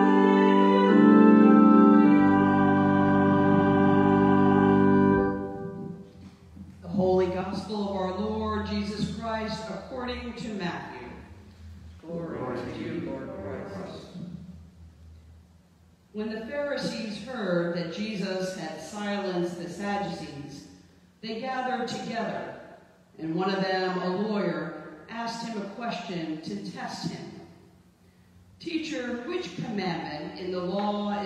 to Matthew. Glory, Glory to you, Lord Christ. When the Pharisees heard that Jesus had silenced the Sadducees, they gathered together, and one of them, a lawyer, asked him a question to test him. Teacher, which commandment in the law